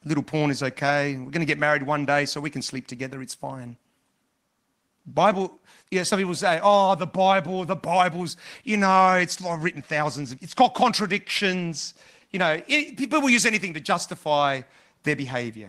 A little porn is okay. We're going to get married one day so we can sleep together. It's fine. Bible, you know, some people say, oh, the Bible, the Bible's, you know, it's like written thousands of, it's got contradictions. You know, it, people will use anything to justify their behavior.